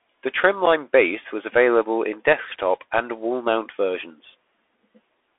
The Trimline base was available in desk-top and wall-mount versions.